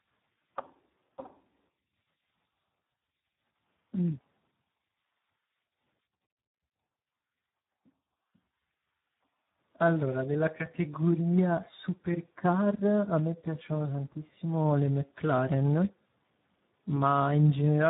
Allora, della categoria supercar a me piacciono tantissimo le McLaren, ma in generale